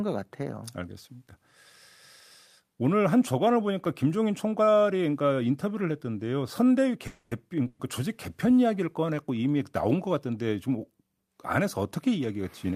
것 같아요. 알겠습니다. 오늘 한 조간을 보니까 김종인 총괄이 그러니까 인터뷰를 했던데요. 선대위 개편, 그러니까 조직 개편 이야기를 꺼냈고 이미 나온 것같던데좀 안에서 어떻게 이야기가 진행이